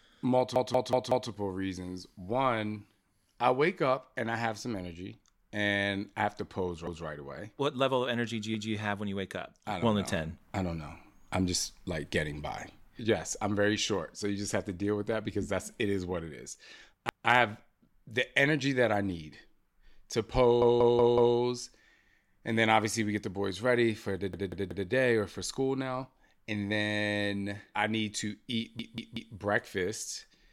multiple reasons. One, I wake up and I have some energy and I have to pose right away. What level of energy do you have when you wake up? I don't One know. to ten. I don't know. I'm just like getting by. Yes, I'm very short, so you just have to deal with that because that's it is what it is. I have the energy that I need to pose, and then obviously we get the boys ready for the day or for school now, and then I need to eat breakfast